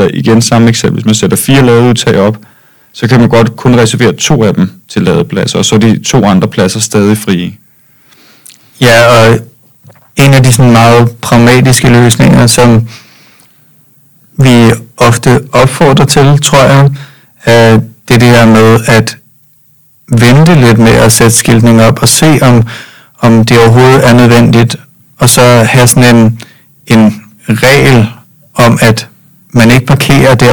igen samme eksempel, hvis man sætter fire ladeudtag op, så kan man godt kun reservere to af dem til ladepladser, og så er de to andre pladser stadig frie. Ja, og en af de sådan meget pragmatiske løsninger, som vi ofte opfordrer til, tror jeg, øh, det er det her med at vente lidt med at sætte skiltning op og se, om om det overhovedet er nødvendigt, og så have sådan en, en regel om, at man ikke parkerer der,